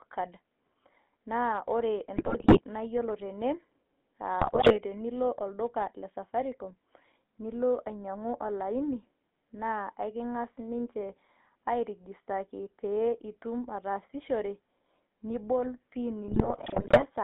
card. Naa ore entoki nayiolo tene, ore tenilo olduka le Safaricom nilo ainyang'u olaini, naa eking'as ninche airigistaki pee itum ataasishore, nibol PIN ino e MPESa